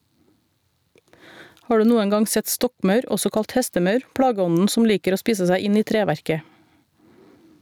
Har du noen gang sett stokkmaur, også kalt hestemaur, plageånden som liker å spise seg inn i treverket?